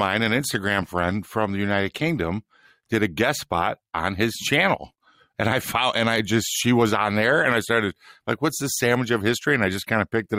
mine, an Instagram friend from the United Kingdom, did a guest spot on his channel. And I found, and I just, she was on there and I started like, what's this sandwich of history? And I just kind of picked it